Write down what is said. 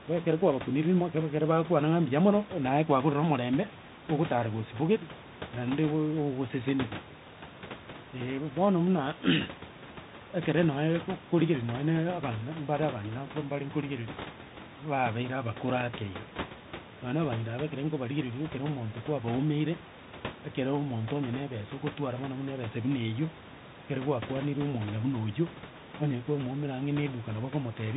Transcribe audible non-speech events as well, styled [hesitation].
Ekero kwa bakuniri rimo. ekero ba kwana mbuya mono kwa gorire omorembe ogotara ko sibogete naende ogosesenigwa. [hesitation] boria buna ekero okorigereria no abagiria. bare korigeriria babeire abakoro ake iga. Nonya abagina aba ekero kobarigereria. ekero omonto kwa baumeire. ekero omonto. onye ne ebesa ogwotwara. bono ebesa buna enywo ekero gwakaniri omogina buna onywo. onya kwa mwoumera ange ne duka. nabo okomotebi.